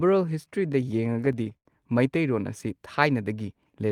over all ꯍꯤꯁꯇ꯭ꯔꯤꯗ ꯌꯦꯡꯉꯒꯗꯤ ꯃꯩꯇꯩꯔꯣꯟ ꯑꯁꯤ ꯊꯥꯏꯅꯗꯒꯤ